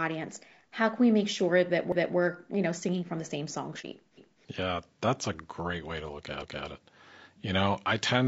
audience, how can we make sure that we're, you know, singing from the same song sheet? Yeah, that's a great way to look at it. You know, I tend